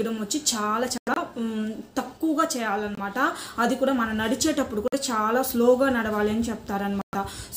దిగడం వచ్చి చాలా చాలా తక్కువగా చేయాలన్నమాట అది కూడా మనం నడిచేటప్పుడు కూడా చాలా స్లోగా నడవాలి అని చెప్తారనమాట